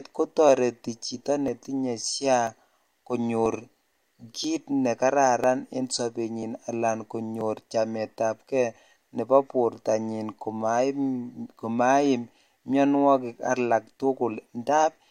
kotoreti chito netinye SHA konyor kiit nekararan en sobenyin alaa konyor chametabke nebo bortanyin komaim mionwokik alak tukul ndab